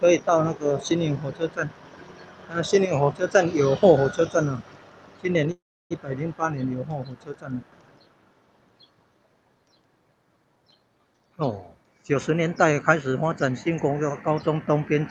可以到那个新宁火车站，啊，新宁火车站有货火车站啊。今年一百零八年了，吼！火车站，哦，九十年代开始发展新国作，高中东边